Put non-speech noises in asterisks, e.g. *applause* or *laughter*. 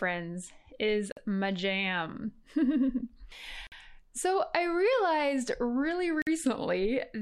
friends, is my jam. *laughs* So, I realized really recently